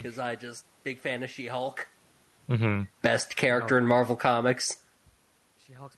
because I just big fan of She Hulk. Mm-hmm. Best character oh. in Marvel Comics. She Hulk's